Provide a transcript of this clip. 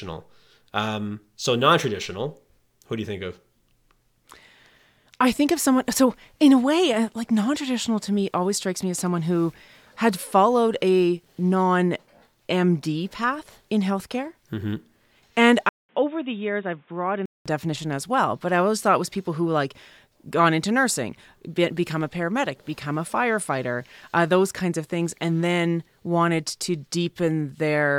Um, so non-traditional. Who do you think of? I think of someone. So in a way, uh, like non-traditional to me always strikes me as someone who had followed a non-MD path in healthcare. Mm-hmm. And I over the years I've broadened that definition as well. But I always thought it was people who like gone into nursing, be, become a paramedic, become a firefighter, uh, those kinds of things, and then wanted to deepen their